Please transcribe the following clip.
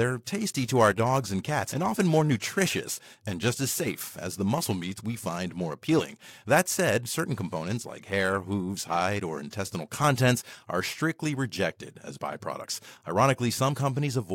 they're tasty to our dogs and cats and often more nutritious and just as safe, as the muscle meats we find more appealing. That said, certain components like hair, hooves, hide, or intestinal contents are strictly rejected as byproducts. Ironically, some companies avoid